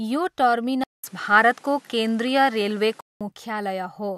यो टर्मिनस भारतको केन्द्रीय रेलवेको मुख्यालय हो।